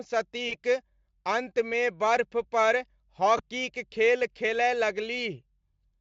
शतीक अन्तमे बर्फपर हॉकीक खेल खेलय लगलीह।